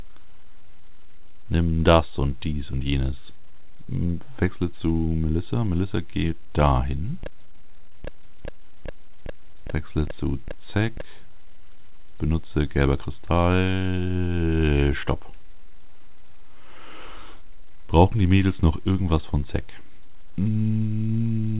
Nimm das und dies und jenes. Wechsel zu Melissa. Melissa geht dahin. Wechsle zu Zack. Benutze gelber Kristall. Stopp. Brauchen die Mädels noch irgendwas von Zack? Mm,